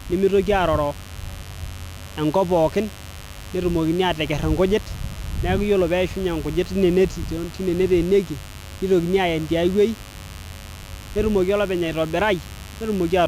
nimitoki aaroro enkop pookin netumokini aateker inkujit neeku ore peeishunye inkujit tine neteenieki nitokini aaen tiai wueji nitumoki olopeny aitobirai netumoki